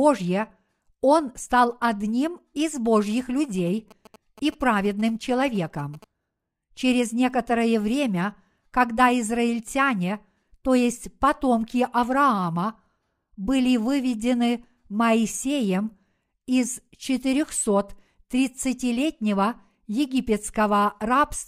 Божье он стал одним из Божьих людей и праведным человеком. Через некоторое время, когда израильтяне, то есть потомки Авраама, были выведены Моисеем из 430-летнего египетского рабства